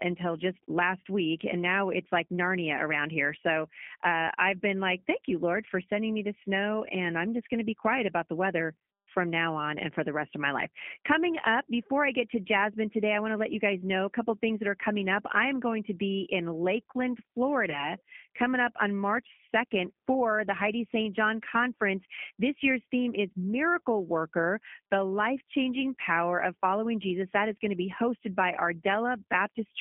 until just last week. And now it's like Narnia around here. So uh, I've been like, thank you, Lord, for sending me the snow. And I'm just going to be quiet about the weather from now on and for the rest of my life. Coming up, before I get to Jasmine today, I want to let you guys know a couple things that are coming up. I am going to be in Lakeland, Florida, coming up on March 2nd for the Heidi St. John Conference. This year's theme is Miracle Worker, the life changing power of following Jesus. That is going to be hosted by Ardella Baptist